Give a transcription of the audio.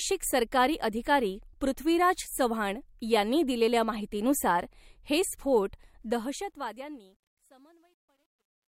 सरकारी अधिकारी पृथ्वीराज चव्हाण यांनी दिलेल्या माहितीनुसार, हे स्फोट दहशतवाद्यांनी समन्वयितपणे केलेला